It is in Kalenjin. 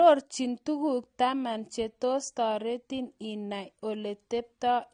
orochi tuguk taman che tos taretin inai ole teptai